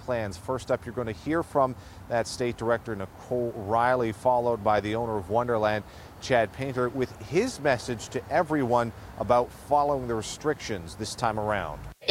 plans. First up, you're going to hear from that state director, Nicole Riley, followed by the owner of Wonderland, Chad Painter, with his message to everyone about following the restrictions this time around.